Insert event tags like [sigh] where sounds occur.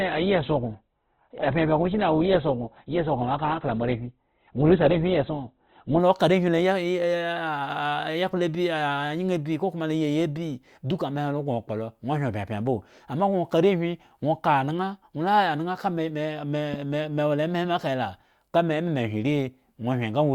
iyieson gŋo epyapyan gŋo shine iyieson gŋo, iyieson gŋo awo ka ŋha kala moarehwin, ŋwo la osi arehwin iyieson? Ŋwo la oka arehwin la [hesitation] ayakplabi ah nyeŋhabi kokom la iyayi abi? Duka amahe ho agŋo kpolo ŋwo hyen pyapyan mbo, ama ŋwo ka arehwin, ŋwo oka anaŋha ŋwo la anaŋha ka me me meme wola emahe ma kahe la, ka me emame hyen irii hi, ŋwo hyen nga ŋwo